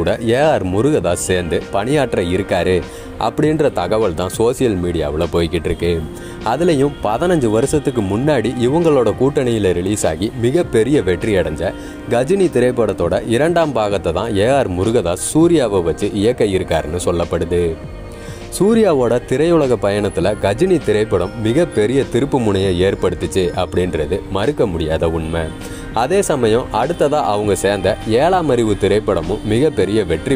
கூட ஏஆர் முருகதாஸ் சேர்ந்து பணியாற்ற இருக்காரு அப்படின்ற தகவல் தான் சோசியல் மீடியாவில் போய்கிட்டு இருக்கு அதுலேயும் பதினஞ்சு வருஷத்துக்கு முன்னாடி இவங்களோட கூட்டணியில் ரிலீஸ் ஆகி மிகப்பெரிய வெற்றி அடைஞ்ச கஜினி திரைப்படத்தோட இரண்டாம் பாகத்தை தான் ஏஆர் முருகதாஸ் சூர்யாவை வச்சு இயக்க இருக்காருன்னு சொல்லப்படுது சூர்யாவோட திரையுலக பயணத்தில் கஜினி திரைப்படம் மிகப்பெரிய திருப்பு முனையை ஏற்படுத்துச்சு அப்படின்றது மறுக்க முடியாத உண்மை அதே சமயம் அடுத்ததாக அவங்க சேர்ந்த ஏழாம் அறிவு திரைப்படமும் மிகப்பெரிய வெற்றி